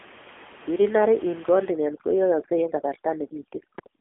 Urinary incontinence koyoyoksei en kasarta nekiten